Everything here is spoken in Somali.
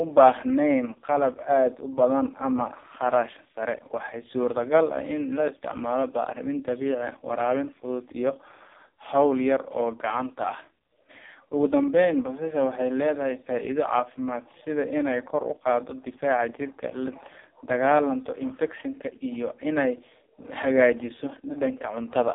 u baahnayn qalab aad u badan ama kharash sare. Waxaa suurtagal ah in la isticmaalo bacrimin dabiici ah, waraabin fudud, iyo hawl yar oo gacanta ah. Ugu dambeyn, basasha waxay leedahay faa’iido caafimaad sida inay kor u qaaddo difaaca jirka, la dagaallanto infekshanka, iyo inay hagaajiso dhadhanka cuntada.